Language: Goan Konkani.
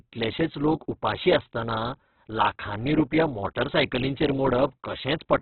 कितलेशेंच लोक उपाशी आसतना लाखांनी रुपया मोटरसायकलींचेर मोडप कशेंच